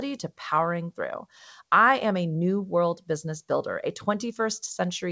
to powering through. I am a new world business builder, a 21st century